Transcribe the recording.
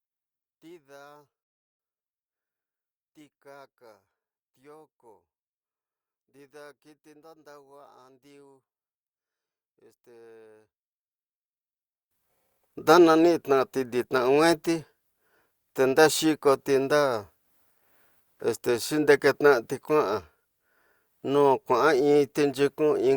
Tidaá, ti kaka, tioko, ndida kiti, ndandawa andru, este, ka ndotiñati nda nweti te ndarkoti, nda, este xindektnati, kuya nwe kuya inti, ni kuin